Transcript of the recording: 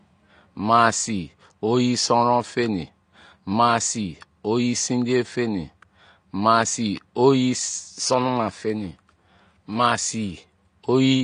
maa sii oyi sonron-feni, maa sii oyi sindiye-feni, maa sii oyi sonoma-feni, maa sii oyi